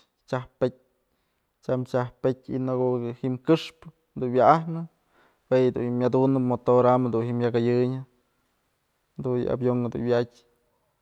chyajpetyë tyam chyajpetyë y në ko'o dun ji'im këxpë dun wa'ajnë jue yëdun myadunëp motor am dun ji'im jyak jayënyë jadun yë avion dun wa'atyë.